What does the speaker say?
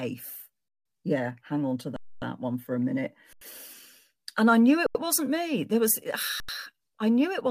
safe. Yeah, hang on to that one for a minute. And I knew it wasn't me. There was, I knew it